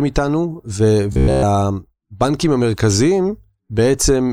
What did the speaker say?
איתנו, והבנקים המרכזיים, בעצם